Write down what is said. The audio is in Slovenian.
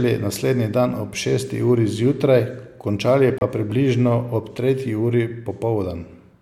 naslednji dan ob šesti uri zjutraj, končali pa približno ob tretji uri popoldan.